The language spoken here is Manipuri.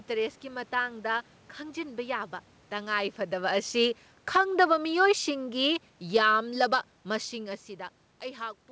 ꯏꯟꯇꯔꯦꯁ꯭ꯠꯀꯤ ꯃꯇꯥꯡꯗ ꯈꯪꯖꯤꯟꯕ ꯌꯥꯕ ꯇꯉꯥꯏꯐꯗꯕ ꯑꯁꯤ ꯈꯪꯗꯕ ꯃꯤꯑꯣꯏꯁꯤꯡꯒꯤ ꯌꯥꯝꯂꯕ ꯃꯁꯤꯡ ꯑꯁꯤꯗ ꯑꯩꯍꯥꯛ